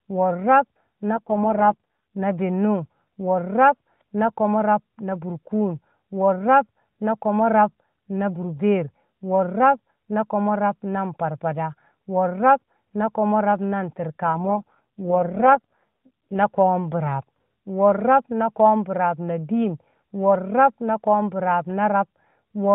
Wo̱n rab na Ko̱mo̱-rab na bi̱nnṵng. Wo̱n rab na Ko̱mo̱-rab na burkuun. Wo̱n rab na Ko̱mo̱-rab na burbeer. Wo̱n rab na Ko̱mo̱-rab na nFarFada. Wo̱n rab na Ko̱mo̱-rab na nTi̱rkamo. Wo̱n rab na Ko̱o̱m- bi̱raab. Wo̱n rab na Ko̱o̱m- bi̱raab na diin. Wo̱n rab na Ko̱o̱m- bi̱raab na rab. Wo̱n